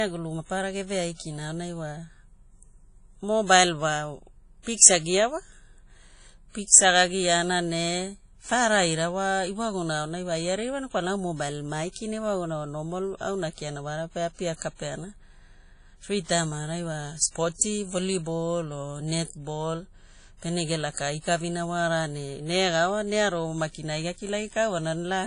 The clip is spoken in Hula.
inagulu maparara geveaikina aonai wa, mobile wa piksa gia wa. Piksa gagiana ne vaaraira wa iwaguna aonai wa ai aririwana kwalana au mobile maikina iwaguna wa normal auna kiana wara pe apiakapeana. Free time aorai wa spoti, volleyball o netball, pene gelakaaikavina wara ne negawa nearo makina ai gakilagi kauana ne laka